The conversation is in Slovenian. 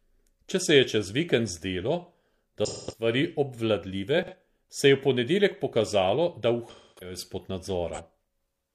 Če se je čez vikend zdelo, da so stvari obvladljive, se je v ponedeljek pokazalo, da uhajajo izpod nadzora.